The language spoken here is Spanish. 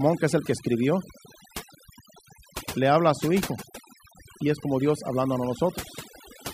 que es el que escribió, le habla a su hijo. Y es como Dios hablando a nosotros.